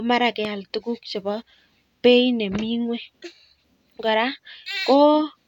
keal tukuk chebo beit nemii ng'weny. Kora ko